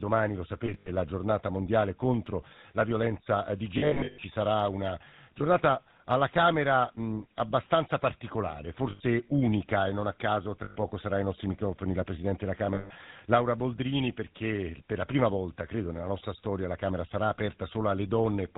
domani, lo sapete, è la giornata mondiale contro la violenza eh, di genere, ci sarà una giornata alla Camera mh, abbastanza particolare, forse unica e non a caso tra poco sarà ai nostri microfoni la Presidente della Camera Laura Boldrini perché per la prima volta, credo, nella nostra storia la Camera sarà aperta solo alle donne e